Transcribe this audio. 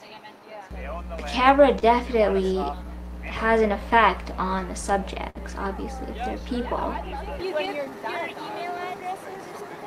camera definitely has an effect on the subjects, obviously, if they're people.